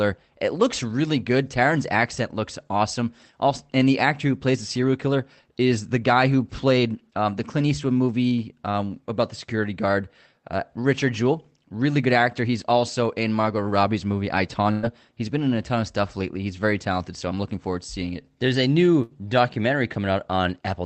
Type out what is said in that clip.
It looks really good. Taron's accent looks awesome. Also, and the actor who plays the serial killer is the guy who played um, the Clint Eastwood movie um, about the security guard, uh, Richard Jewell really good actor. He's also in Margot Robbie's movie I Tonya. He's been in a ton of stuff lately. He's very talented, so I'm looking forward to seeing it. There's a new documentary coming out on Apple